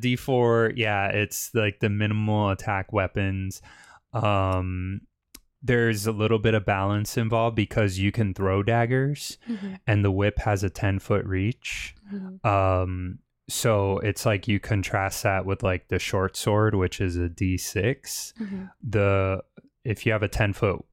d4, yeah, it's like the minimal attack weapons. Um, there's a little bit of balance involved because you can throw daggers mm-hmm. and the whip has a 10 foot reach. Mm-hmm. Um, so it's like you contrast that with like the short sword, which is a D6. Mm-hmm. The if you have a 10 foot